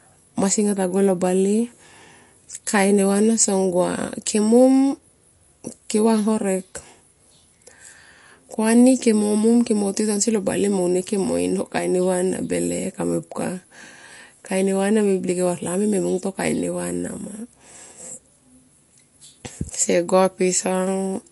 Masingata go lo bale. Kain neva ana song gua kemom ke vang horek ko ani ke mo mom kemo tiou tansi lo bale mo une ke mo inho kain neva na bale kamepka. Kain neva ana me blik a varlami me mungto kain anama. Kese gua pisa